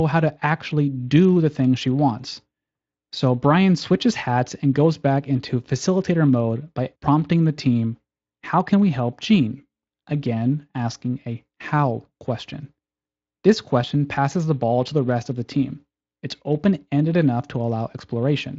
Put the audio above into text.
how to actually do the thing she wants. So Brian switches hats and goes back into facilitator mode by prompting the team, How can we help Jean? Again, asking a how question. This question passes the ball to the rest of the team. It's open ended enough to allow exploration.